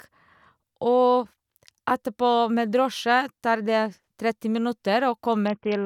og f etterpå med drosje tar det tretti minutter å komme til